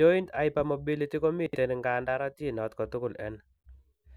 Joint hypermobility komiten nganda ratyinat kotugul en